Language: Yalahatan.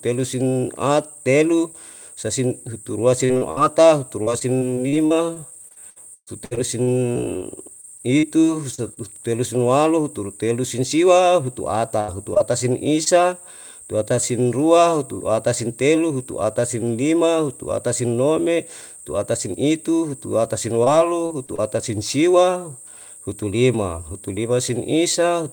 telu sin ata hutu rua sin lima hutu telu sin itu hutu telu sin walu hutu telu sin siwa hutu ata. hutu ata sin isa hutu ata sin rua hutu ata sin telu hutu ata sin lima hutu ata sin nome hutu ata sin itu hutu ata sin walu hutu ata sin siwa hutu lima. hutu lima sin isa hutu